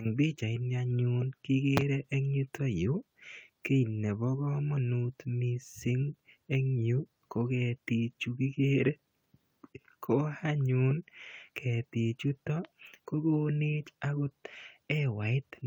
Eng' pichaini anyun kekere eng' yutayu kele pa kamanut missing' eng' yu ko ketichu kikere. Ko anyun ketichutok ko konetbakot hewait